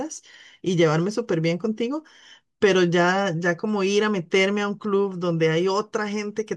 horas y llevarme súper bien contigo, pero ya, ya como ir a meterme a un club donde hay otra gente que